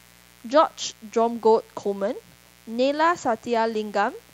George Dromgold Coleman Neila Sathyalingam